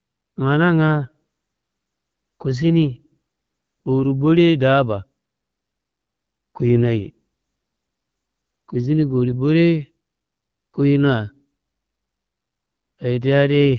mananga kusini koru baliye daaba kuyinoyi, kusini koru baliye kuyina ayi ti adi